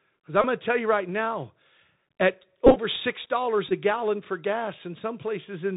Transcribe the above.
Because I'm going to tell you right now, at over $6 a gallon for gas, in some places in